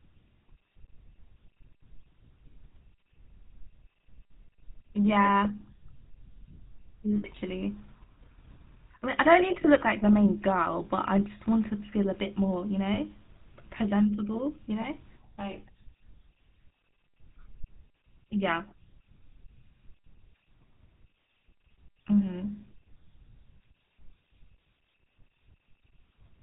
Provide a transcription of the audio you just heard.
Yeah, literally. I mean, I don't need to look like the main girl, but I just want to feel a bit more, you know, presentable, you know? Like, yeah. hmm